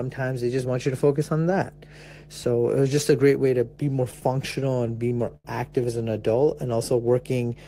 sometimes they just want you to focus on that so it was just a great way to be more functional and be more active as an adult and also working